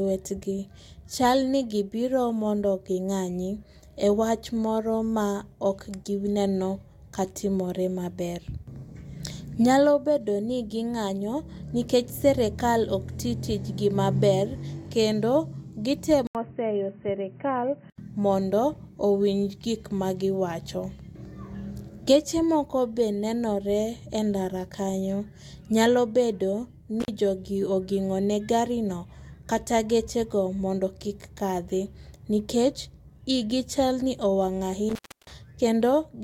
lwetgi, chalni gibiro mondo ging'anyi e wach moro ma ok gine katimore maber. Nyalo bedo ni ginga'nyo nikech sirikal ok titijgi maber kendo gitemo seyo sirikal mondo owinj gik magiwacho. Geche moko be nenore e ndara kanyo nyalo bedo ni jogi ogingone garino kata gechego mondo kik kathi nikech igi chalni owang' ahinya kendo